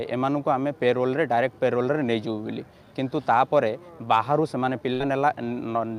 এমানু আমি পেরোলরে ডাইরেক্ট পেরোলরে নিয়ে যাবু বলে কিন্তু তাপরে বাহারু সে পিলা নেলা